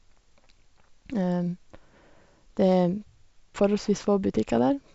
Det er forholdsvis få butikker der.